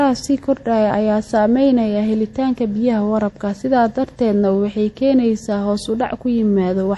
sii kordhaya ayaa saameynaya helitaanka biyaha waraabka, sidaas darteedna waxay keenaysaa hoos u dhac ku yimaada wax